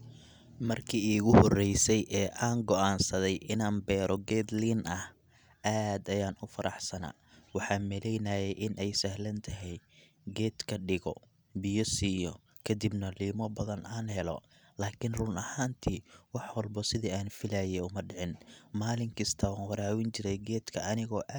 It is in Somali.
Markii iigu horreysay ee aan go’aansaday inaan beero geed liin ah, aad ayaan u faraxsanaa. Waxaan malaynayay in ay sahlan tahay: geedka dhigo, biyo siiyo, kadibna liimo badan aan helo. Laakiin, run ahaantii, wax walba sidii aan filayay uma dhicin. Maalin kasta waan waraabin jiray geedka anigoo